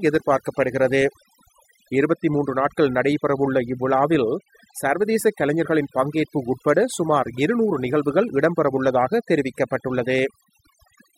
எதிர்பார்க்கப்படுகிறது இருபத்தி மூன்று நாட்கள் நடைபெறவுள்ள இவ்விழாவில் சர்வதேச கலைஞர்களின் பங்கேற்பு உட்பட சுமார் இருநூறு நிகழ்வுகள் இடம்பெறவுள்ளதாக தெரிவிக்கப்பட்டுள்ளது